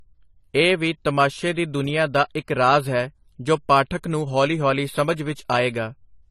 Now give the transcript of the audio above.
ਇਹ ਵੀ ਤਮਾਸ਼ੇ ਦੀ ਦੁਨੀਆਂ ਦਾ ਇਕ ਰਾਜ਼ ਹੈ, ਜੋ ਪਾਠਕ ਨੂੰ ਹੌਲੀ-ਹੌਲੀ ਸਮਝ ਵਿਚ ਆਏਗਾ.